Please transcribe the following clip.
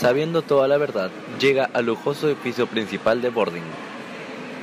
sabiendo toda la verdad, llega al lujoso edificio principal de Bordin.